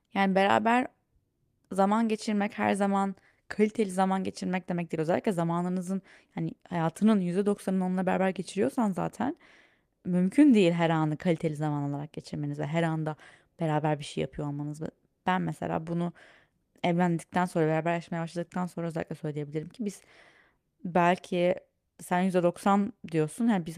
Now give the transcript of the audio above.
Yani beraber zaman geçirmek her zaman kaliteli zaman geçirmek demek değil. Özellikle zamanınızın yani hayatının %90'ını onunla beraber geçiriyorsan zaten mümkün değil her anı kaliteli zaman olarak geçirmeniz ve her anda beraber bir şey yapıyor olmanız. Ben mesela bunu evlendikten sonra beraber yaşamaya başladıktan sonra özellikle söyleyebilirim ki biz belki sen %90 diyorsun yani biz